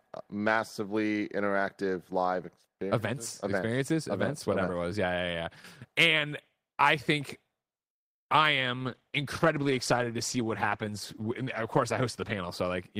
massively interactive live experiences. Events, events. experiences, events, events whatever events. it was. Yeah, yeah, yeah. And I think I am incredibly excited to see what happens. And of course, I hosted the panel, so like you